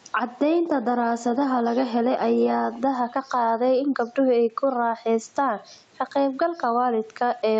Caddaynta daraasaddan laga helay ayaa daaha ka qaaday in gabdhuhu ay ku raaxaystaan ??ka qayb galka waalidku ee